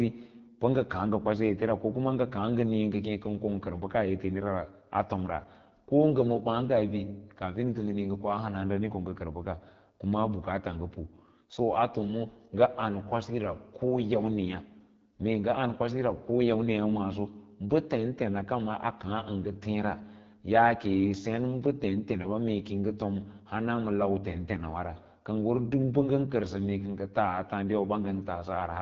panga kaa nfa kwasi ete ra kuma ngə kaa nga nii mee konga kar baka a etenirara tomra ko nga ma baa ngaa bi kadir ka ngo nii nga koa hauhandari kon ga baka juma bukats nga pu so a tomo nga an kwasi ra koyamniya. Mee nga an kwasira kyamai ya maaso ba tentenaka maa a kaa anga teers yaake yi sen b teritens ba mee yi nga tom jana ma lau tetenawa r aka nga war duk uba ngan war dukvuba nafa karɓəɓa kangə təs a taadowa ba ngan taasə aragaa.